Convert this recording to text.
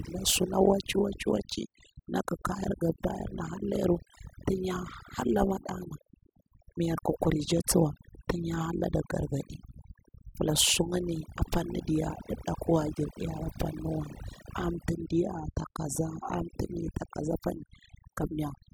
suna watchi watchi, na kikeyaru nga babayaru ana harala yaru tin ya halla madana, mi yarki kuri tcha tsuwa tin ya hara lade gargadi, ki pila su ngini panni diya aɗi mdakuwa gyara ɗe harawa amtin diya ta kaza, ta kaza apani, komnyar